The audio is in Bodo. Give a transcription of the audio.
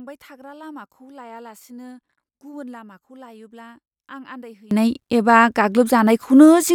थांबाय थाग्रा लामाखौ लायालासिनो गुबुन लामाखौ लायोब्ला आं आन्दायहैनाय एबा गाग्लोबजानायखौनो